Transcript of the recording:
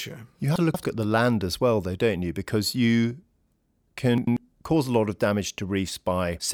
You have to look at the land as well, though, don't you? Because you can cause a lot of damage to reefs by